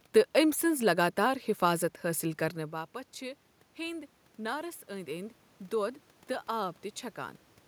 تہٕ أمۍ سٕنٛز لَگاتار حفاظت حٲصِل کرنہٕ باپتھ چھِ ہیٚنٛدۍ نارس أنٛدۍ اندۍ دۄدھ تہٕ آب تہِ چھکان۔